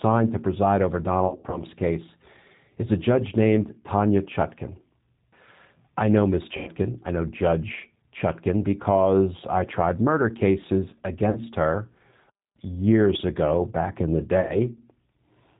assigned to preside over Donald Trump's case is a judge named Tanya Chutkan. I know Ms. Chutkan, I know Judge Chutkan because I tried murder cases against her years ago, back in the day,